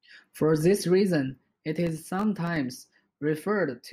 For this reason, it is sometimes referred